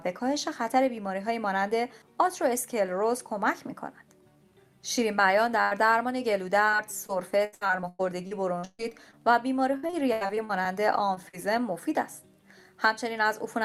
به کاهش خطر بیماری های مانند آترواسکلروز کمک می کند. شیرین بیان در درمان گلودرد، سرفه، سرماخوردگی، برونشید و بیماری های ریوی مانند آنفیزم مفید است. همچنین از عفونت